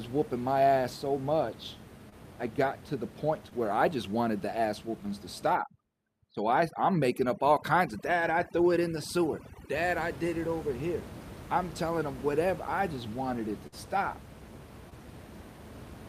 whooping my ass so much, I got to the point to where I just wanted the ass whoopings to stop. So I, I'm making up all kinds of dad, I threw it in the sewer. Dad, I did it over here. I'm telling them whatever. I just wanted it to stop.